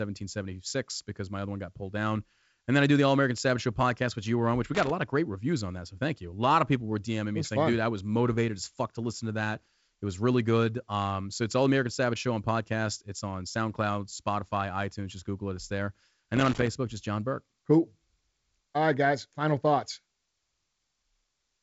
seventeen seventy six because my other one got pulled down. And then I do the All American Savage Show podcast, which you were on, which we got a lot of great reviews on that. So thank you. A lot of people were DMing me saying, fun. dude, I was motivated as fuck to listen to that. It was really good. Um, so it's All American Savage Show on podcast. It's on SoundCloud, Spotify, iTunes. Just Google it. It's there. And then on Facebook, just John Burk. Cool. All right, guys. Final thoughts.